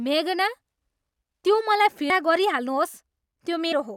मेघना, त्यो मलाई फिर्ता गरिहाल्नुहोस्। त्यो मेरो हो!